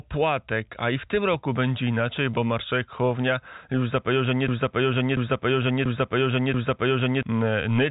opłatek, a i w tym roku będzie inaczej, bo marszałek chłownia już zapowiedział, że nie Nycz,